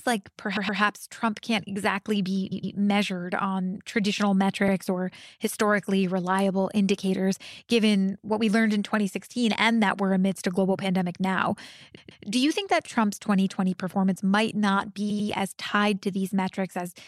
like perhaps Trump can't exactly be measured on traditional metrics or historically reliable indicators, given what we learned in 2016 and that we're amidst a global pandemic now. Do you think that Trump's 2020 performance might not be as tied to these metrics as